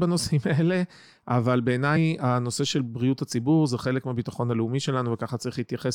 בנושאים האלה, אבל בעיניי הנושא של בריאות הציבור זה חלק מהביטחון הלאומי שלנו וככה צריך להתייחס